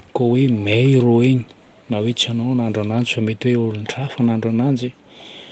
ko hoe may ro igny, na hoe tsy ano nahandro ananjy fa mety hoe olotrafa nahandro ananjy,